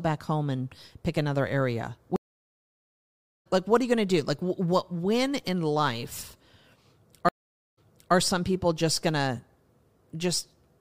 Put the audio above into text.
back home and pick another area." We, like what are you going to do? Like, what when in life are some people just going to just